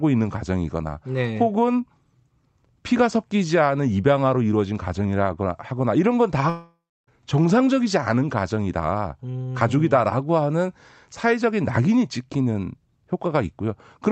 있는 가정이거나 네. 혹은 피가 섞이지 않은 입양아로 이루어진 가정이라거나 하거나 이런 건 다 정상적이지 않은 가정이다 음. 가족이다라고 하는 사회적인 낙인이 찍히는 효과가 있고요